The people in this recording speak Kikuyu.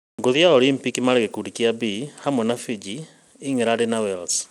Ngũthi ya Olympic marĩ gĩkundi kĩa B hamwe na Fiji, England na Wales